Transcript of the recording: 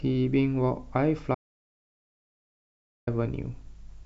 Tebing Walk iFly Avenue